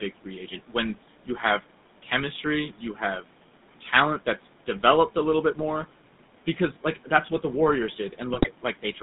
big free agent when you have chemistry, you have talent that's developed a little bit more because like that's what the Warriors did. And look at like they